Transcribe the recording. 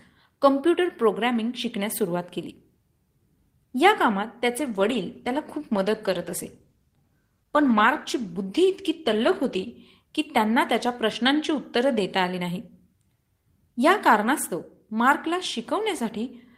computer programming शिकण्यास सुरुवात केली या कामात त्याचे वडील त्याला खूप मदत करत असे पण मार्कची बुद्धी इतकी तल्लक होती की त्यांना त्याच्या प्रश्नांची उत्तरं देता आली नाही या कारणास्तव मार्कला शिकवण्यासाठी